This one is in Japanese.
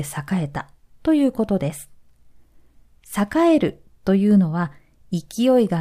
栄えたということです。栄えるというのは勢いが